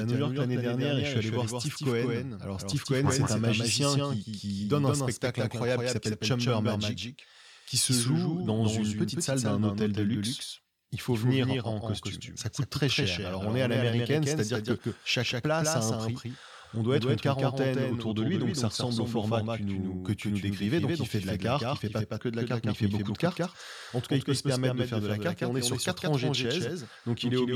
J'étais à New York l'année dernière et je suis allé voir Steve Cohen. Alors Steve Cohen, c'est un magicien qui qui donne un spectacle incroyable qui s'appelle Chamber Magic, qui se joue dans une petite salle d'un hôtel de luxe il faut venir en costume. Ça coûte très cher. Alors on est à l'américaine, c'est-à-dire que chaque place a un prix. On doit être une quarantaine autour de lui, donc ça ressemble au format que tu nous que tu nous décrivais. Donc il fait de la carte, il fait pas que de la carte, mais il fait beaucoup de cartes. En tout cas, il peut se permettre de faire de la carte. Et on est sur quatre rangées de chaises. Donc il est